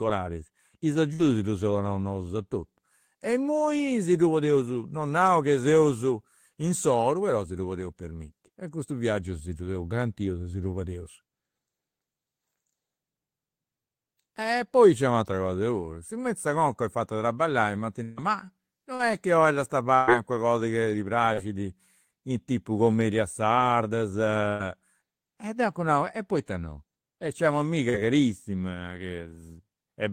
particolaris. Is agiudus si ddu seus donaus nosu a totu. E imui si ddu podeus, no nau chi seus in s'oru, però si ddu podeus permittiri e custus viaggius si ddus seus garantius e si ddu fadeus. E poi nc'est u' atera cosa puru, sigumenti sa conca est fata traballai, m'ant nau, ma non est chi fai calincuna cosa chi ti praxit, tipu cumedias sardas. E deu apu nau, poita nou. E nc'est u' amiga carissima che est